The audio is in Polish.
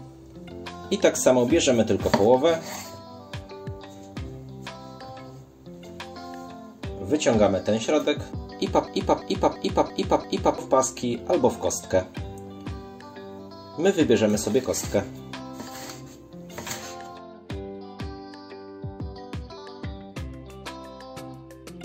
I tak samo bierzemy tylko połowę. Wyciągamy ten środek i paprykę w paski, albo w kostkę. My wybierzemy sobie kostkę.